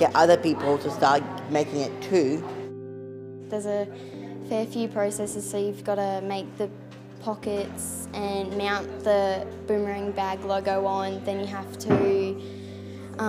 get other people to start making it too. There's a fair few processes, so you've got to make the pockets and mount the boomerang bag logo on. Then you have to